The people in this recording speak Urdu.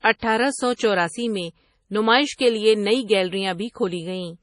اٹھارہ سو چوراسی میں نمائش کے لیے نئی گیلریاں بھی کھولی گئیں ۔